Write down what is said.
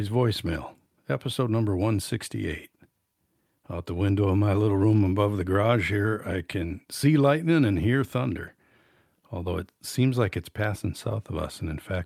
voicemail, episode number 168. Out the window of my little room above the garage here, I can see lightning and hear thunder, although it seems like it's passing south of us and, in fact,